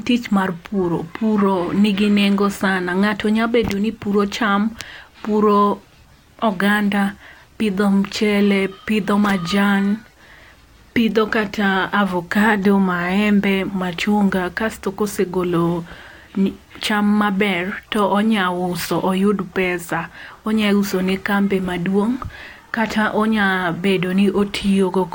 tich mar puro puro nigi nengo sana . Ng'ato nya bedo ni puro cham , puro oganda, pidho mchele , pidho majan, pidho kata avocado, maembe, machunga kasto kosegolo cham maber to onya uso oyud pesa. Onya uso ne kambi maduong' kata onya bedo ni otiyo go